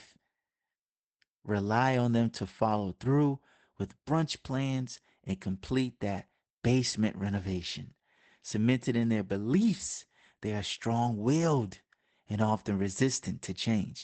Rely on them to follow through with brunch plans and complete that basement renovation. Cemented in their beliefs, they are strong willed and often resistant to change.